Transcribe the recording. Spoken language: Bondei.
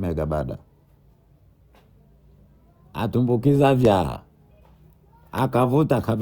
atumbukiza akavutakavivutika